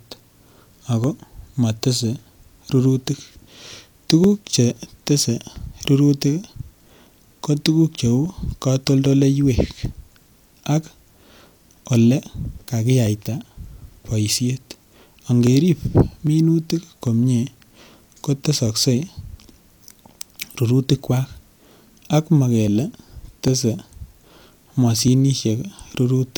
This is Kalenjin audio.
ako motese rurutik. Tuguk che tese rurutik ko tuguk che uu kotoldoleywek ak ole kakiyayta boishet ak ngerib minutik komie ko tesokse rurutikwak ak mokele tese Moshinishek rurutik